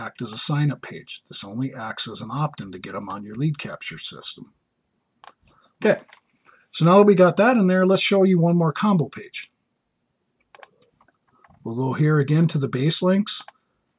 act as a sign-up page. This only acts as an opt-in to get them on your lead capture system. Okay, so now that we got that in there, let's show you one more combo page. We'll go here again to the base links